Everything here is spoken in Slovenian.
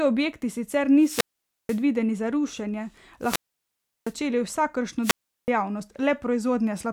objekti sicer predvideni za rušenje, začeli vsakršno dejavnost, le proizvodnje